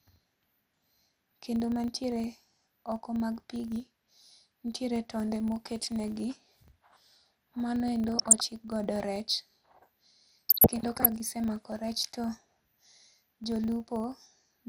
Kendo mantiere oko mag pii gi nitiere tonde moket negi, mano endo ochik godo rech kendo ka gisemako rech to jolupo